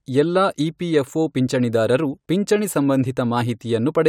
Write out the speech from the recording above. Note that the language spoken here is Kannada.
ಎಲ್ಲ ಇಪಿಎಫ್ಒ ಪಿಂಚಣಿದಾರರು, ಪಿಂಚಣಿ ಸಂಬಂಧಿತ ಮಾಹಿತಿಯನ್ನು